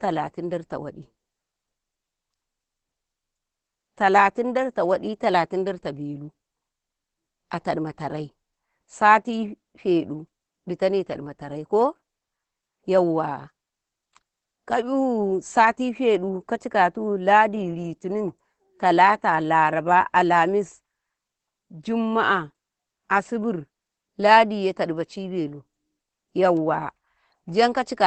talatin darta waɗi talatin darta waɗi talatin darta belu, a tadma tare sati feɗu ditane tadma tare ko, yauwa ka“yu sati fedu kacikatu ladi, litinin, talata laraba, alamis, jumma'a, asibir, ladiye tadbacibelu, yauwa jan kacikati